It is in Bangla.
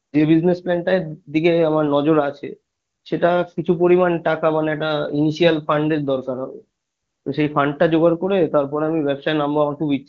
যে বিজনেস প্ল্যানটার দিকে আমার নজর আছে সেটা কিছু পরিমাণ টাকা মানে একটা ইনিশিয়াল ফান্ডের দরকার হবে তো সেই ফান্ডটা জোগাড় করে তারপর আমি ব্যবসায় নামবো আমার খুব ইচ্ছে